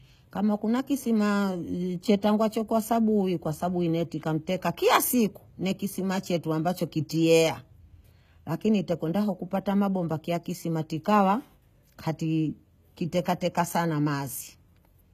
Kama kuna kisimaa yii- chetangwa kwa sabuyi, kwa sabuyi neti kamteka kiya siku, ne kisima chetu ambacho kitiheya, akini tekwanda aho kupata mabomba kia kisima tikawa kati kiteka teka sana mazi,